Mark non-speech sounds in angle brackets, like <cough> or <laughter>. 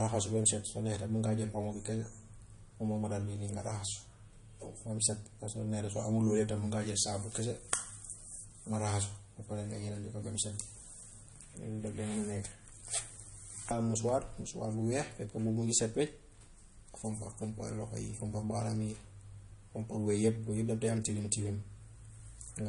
raxasu bam set, su la neexee tam mun ngaa jël omo bi kese, omo madar bii nii nga raxasu <noise> ba mu set. Ba su la neexee soo amul yooyu tam mun ngaa jël saabu kese <noise> nga raxasu, soo paree nga yelandi ko ba mu set <noise> loolu daf dee mun a nekk. <noise> Am mouchoir mouchoir bu weex fekk mbubu mi set wecc nga fompa, <noise> fompa loxo yi, fompa baaraam yi, fompa we yëpp, yooyu yëpp daf dee am tilim tilim, après nga